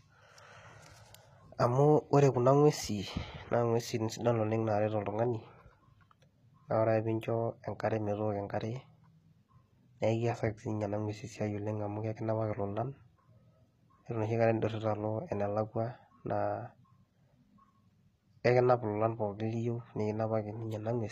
Amu ore kuna ng'uesin naa ng'uesin sidan oleng' naaret oltung'ani naa ore ake piinjo enkare metooko enkare nee keasaki siinye ena ng'ues esiai oleng' amu kekinapaki lolan iyiolo enoshi kata indurita alo enelakua naa ekinap ilolan pookin liyiu nekinapaki ninye ena ng'ues